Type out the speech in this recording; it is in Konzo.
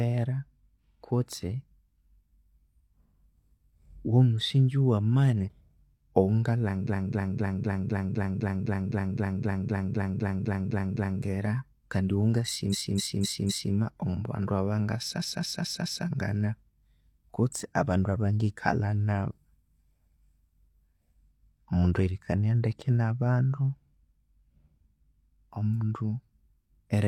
mbera kutse womusingi owa mani owungalhangira kandi owa ngasima omwa bandu abangasangana kutse abandu abangikalha nabu, omundu